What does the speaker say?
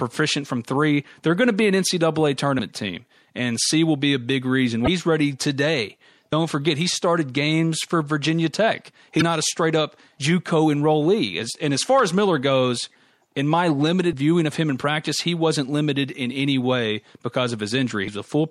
proficient from three. They're going to be an NCAA tournament team, and Sy will be a big reason He's ready today. Don't forget, he started games for Virginia Tech. He's not a straight up JUCO enrollee. As, and as far as Miller goes, in my limited viewing of him in practice, he wasn't limited in any way because of his injury. He was a full